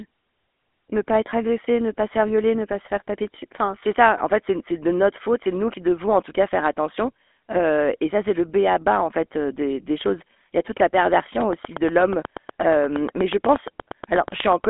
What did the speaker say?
ne pas être agressé, ne pas se faire violer, ne pas se faire taper dessus. Enfin... C'est ça, en fait, c'est de notre faute, c'est nous qui devons en tout cas faire attention. Euh, et ça, c'est le B à bas en fait euh, des choses. Il y a toute la perversion aussi de l'homme euh, mais je pense. Alors, je suis en